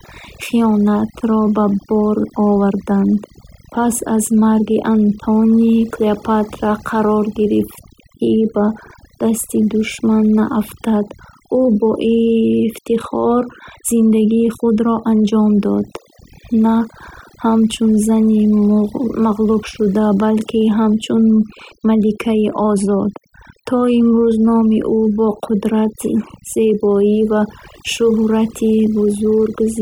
хиёнатро ба бор оварданд. Пас аз марги Антоний, Клеопатра қарор гирифт, ки ба дасти душман наафтад. Ӯ бо ииифтихор зиндагии худро анҷом дод на ҳамчун зани мағлубшуда, балки ҳамчун маликаи озод. То имрӯз номи ӯ бо қудрат, зебоӣ ва шӯҳрати бузург